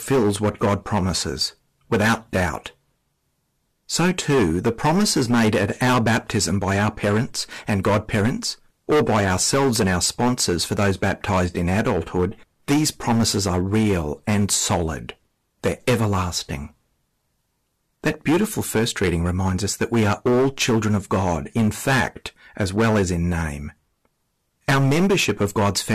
fulfills what God promises, without doubt. So too, the promises made at our baptism by our parents and godparents, or by ourselves and our sponsors for those baptized in adulthood, these promises are real and solid. They're everlasting. That beautiful first reading reminds us that we are all children of God, in fact, as well as in name. Our membership of God's